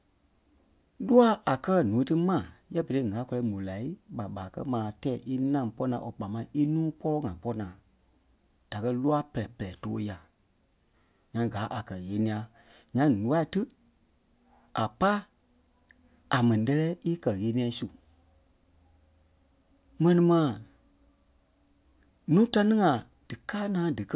Lûwa a kɛ́ núu tí mai nyɛɛ berei ŋ̀âla-kɔlɔi é mó la ɓa ɓâa kɛ́ ma tɛɛ ínâŋ pɔ́ naa or kpaa máŋ é núu pɔlɔ-ŋai pɔ́ naa da kɛ́ lûwa pɛpɛlɛɛ too ya, nyaŋ káa a kɛ́ ɣeniɛi. Ńyaŋ lúwa tí a pai a mɛni lɛ́lɛɛ é kɛ́ ɣeniɛi su. M̀ɛnii ma nuu tá ŋai díkaa naa díkɛ